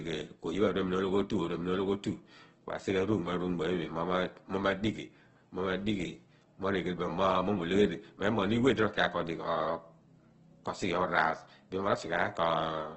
origheel ku oye pho aru ephen ologhotu karo oru kua sighe ruunno uunmo imi kubeni imi mo madighi madighi reghereba mo miu legheri me moogh ni weh di rokighan kodi kosighe raaraar bin mo ro sighe ghan